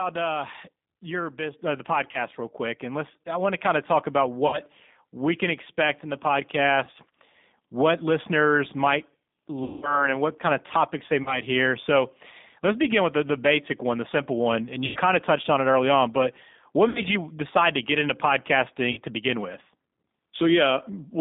uh, your business, uh, the podcast, real quick, and let's. I want to kind of talk about what we can expect in the podcast, what listeners might learn, and what kind of topics they hear. So, let's begin with the, the basic one, the simple one, and kind of touched on it early on, but. What made you decide to get into podcasting to begin with? So yeah, with,